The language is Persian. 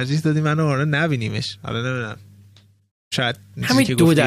ترجیح دادیم منو آره نبینیمش حالا نمیدونم شاید همین دو